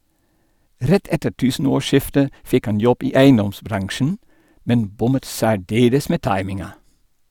Rett etter tusenårsskiftet fikk han jobb i eiendomsbransjen - men bommet særdeles med timinga.